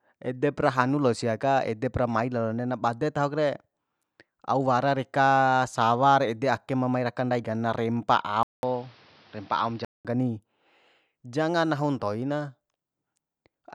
edepra hanu lo sia ka edepra mai lalona bade tahok re au wara reka sawa ra ede ake ma mai raka ndai ka na rempa ao rempa aom janga kani janga nahu ntoi na